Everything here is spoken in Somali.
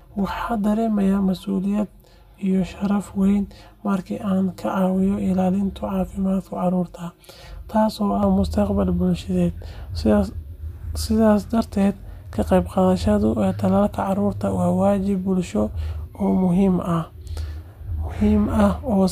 Waxaan dareemaa mas’uuliyad iyo sharaf weyn markii aan ka caawiyo ilaalinta caafimaadka carruurta, taasoo ah mustaqbalka bulshada. Sidaas darteed, ka qaybqaadashada talaalka carruurta waa waajib bulsho oo muhiim ah oo